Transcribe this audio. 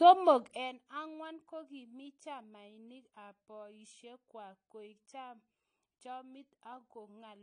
Somok eeng ang'wan kokiimi chamanik ak poishek kwak koik chomit and ko ng'alek